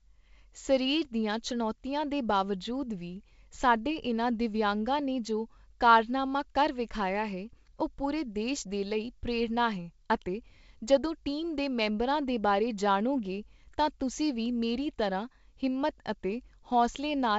ਸਰੀਰ ਦੀਆਂ ਚੁਣੌਤੀਆਂ ਦੇ ਬਾਵਜੂਦ ਵੀ ਸਾਡੇ ਇਨ੍ਹਾਂ ਦਿੱਵਯਾਂਗਾਂ ਨੇ ਜੋ ਕਾਰਨਾਮਾ ਕਰ ਵਿਖਾਇਆ ਹੈ, ਉਹ ਪੂਰੇ ਦੇਸ਼ ਦੇ ਲਈ ਪ੍ਰੇਰਣਾ ਹੈ ਅਤੇ ਜਦੋਂ ਟੀਮ ਦੇ ਮੈਂਬਰਾਂ ਦੇ ਬਾਰੇ ਜਾਣੋਗੇ ਤਾਂ ਤੁਸੀਂ ਵੀ ਮੇਰੀ ਤਰ੍ਹਾਂ ਹਿੰਮਤ ਅਤੇ ਹੌਸਲੇ ਨਾਲ